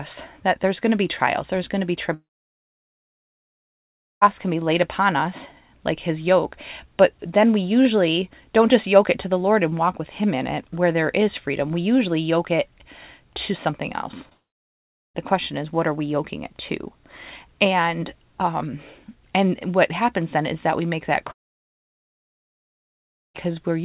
us that there's going to be trials, there's going to be cross can be laid upon us like his yoke. But then we usually don't just yoke it to the Lord and walk with him in it where there is freedom. We usually yoke it to something else. the question is what are we yoking it to? And um and what happens then is that we make that because we're